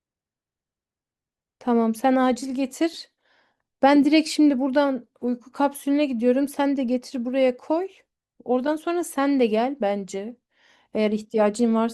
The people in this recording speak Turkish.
Tamam sen acil getir. Ben direkt şimdi buradan uyku kapsülüne gidiyorum. Sen de getir buraya koy. Oradan sonra sen de gel bence. Eğer ihtiyacın varsa